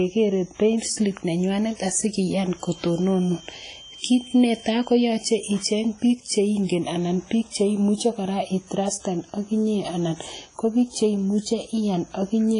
kegere payslip nenywanet asigiyan kotononun. Kit ne tai, koyache icheng biik che ingen anan biil che imuchi kora itrasten ak inye anan ko biik che imuchi iyan ak inye